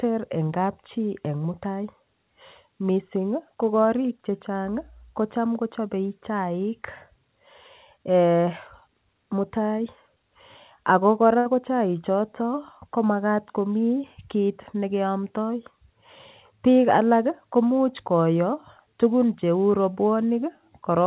eng kapchii eng' mutai mising' ko korik chechang' kocham kochobei chaik mutai ako kora ko chaichoto komakat komi kiit nekeomtoi biik alak komuch koyo tugun cheu robwonik akorok